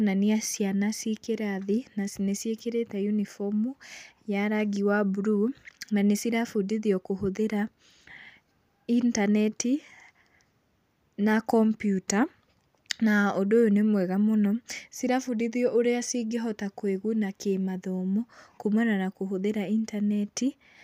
ĩronania ciana ciĩ kĩrathi na nĩciĩkĩrĩte unibomu ya rangi wa mbuluu na nĩcirabundithio kũhũthĩra intaneti na kompiuta. Na ũndũ ũyũ nĩ mwega mũno. Cirabundithiio ũrĩa cingĩhota kwĩguna kĩmathomo kuumana na kũhũthĩra intaneti